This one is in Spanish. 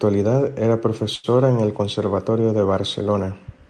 actualidad era profesora en el Conservatorio de Barcelona.